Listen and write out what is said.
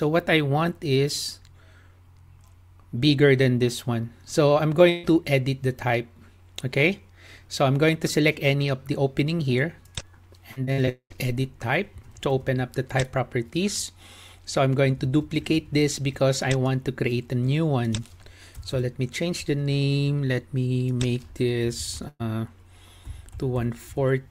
what I want is bigger than this one. So I'm going to edit the type, okay? So I'm going to select any of the opening here and then edit type to open up the type properties. So I'm going to duplicate this because I want to create a new one. So let me change the name. Let me make this uh, to 140